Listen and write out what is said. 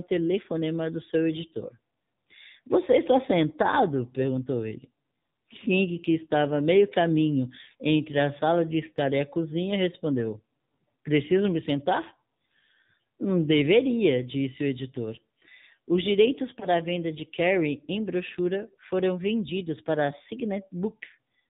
telefonema do seu editor. Você está sentado? perguntou ele. King, que estava meio caminho entre a sala de estar e a cozinha, respondeu: Preciso me sentar? Hum, deveria, disse o editor. Os direitos para a venda de Carrie em brochura foram vendidos para a Signet Books